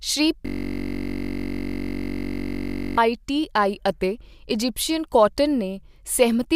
ਸ਼੍ਰੀ CITI ਅਤੇ Egyptian cotton ਨੇ ਸਹਿਮਤੀ